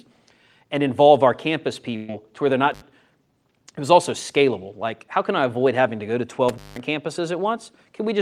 and involve our campus people to where they're not it was also scalable. Like, how can I avoid having to go to 12 campuses at once? Can we